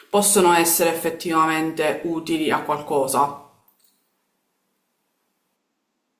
possono essere effettivamente utili a qualcosa.